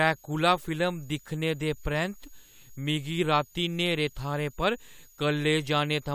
Dracula film दिक्खने दे परैंत्त, मिगी राती न्हेरे थाह्‌रें पर कल्ले जाने